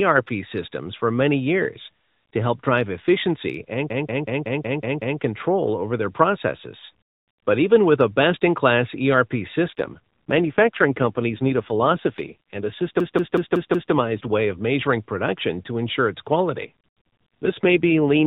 ERP systems for many years to help drive efficiency and control over their processes. But even with a best in class ERP system, manufacturing companies need a philosophy and a systemized way of measuring production to ensure its quality. This may be lean methodology, Six